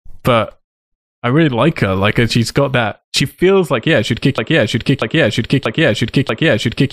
But I really like her. Like she's got that. She feels like yeah, she'd kick mm-hmm.